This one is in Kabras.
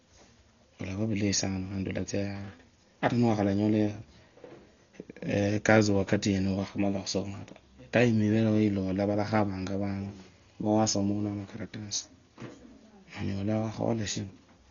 vulava mulayi sana mani ulanza yalee olanyola.